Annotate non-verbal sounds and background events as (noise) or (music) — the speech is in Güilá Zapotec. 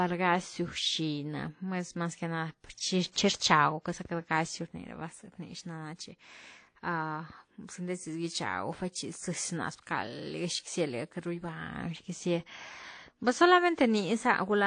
Par gaziu xi, náh mas que nada, chi-chi rchagu cá’za queity gaziu rni ra’va, zerni xnana chi (hesitation) sinde chi gichagy baichi zezy rnas bcald liga, xi quisier liga queity ru gibandiu, xi quisier, pues solamente ní za gula